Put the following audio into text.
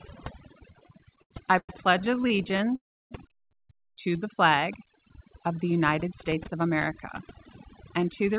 I pledge allegiance to the flag of the United States of America and to the